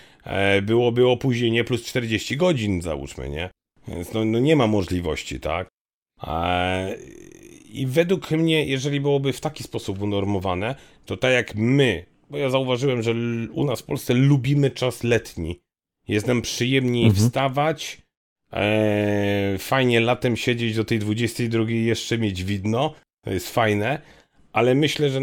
e, byłoby opóźnienie plus 40 godzin załóżmy, nie? Więc no, no nie ma możliwości, tak? E, I według mnie, jeżeli byłoby w taki sposób unormowane, to tak jak my bo ja zauważyłem, że u nas w Polsce lubimy czas letni. Jest nam przyjemniej mhm. wstawać, e, fajnie latem siedzieć do tej 22 jeszcze mieć widno, to jest fajne, ale myślę, że